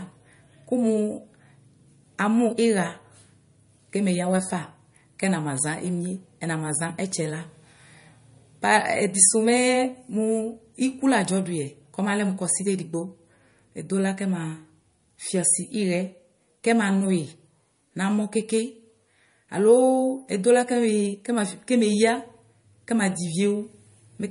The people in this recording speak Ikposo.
kʋ mʋ amʋ ya kɛmeya awɛ fa kɛnama za emie kɛnama za ɛtsɛ la ta ɛdɩsʋ mɛ mʋ ɩkʋ ladzɔ dʋyɛ kɔmalɛ mɛ kɔsɩdɛ edɩgbo edʋla kɛma fɩasɩ ɩɣaɛ kɛma nʋyɩ namɔ keke alʋ edola kema keme ya kɛmadɛ iʋie wʋ mɛke